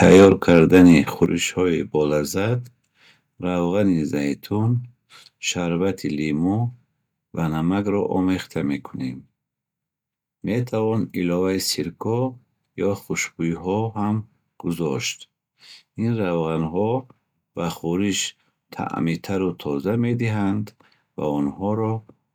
тайёр кардани хӯришҳои болаззат равғани зайтун, шарбати лимӯ ва намакро омехта мекунем. Метавон иловаи сирко ё хушбӯйҳо ҳам гузошт. Ин равғанҳо ба хӯриш таъми тару тоза медиҳанд ва онҳоро